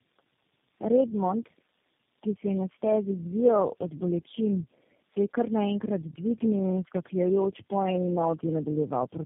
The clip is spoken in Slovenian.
Redmond, ki se je na stezi zvijal od bolečin, se je kar naenkrat dvignil in skakljajoč po eni nogi nadaljeval